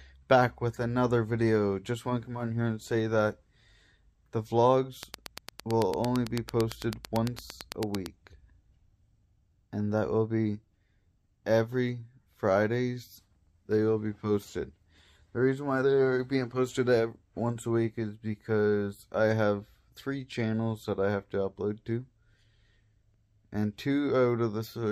back with another video. Just want to come on here and say that the vlogs will only be posted once a week. And that will be every Fridays they will be posted. The reason why they're being posted once a week is because I have three channels that I have to upload to and two out of the three